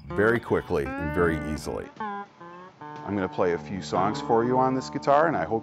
very quickly and very easily. I'm going to play a few songs for you on this guitar, and I hope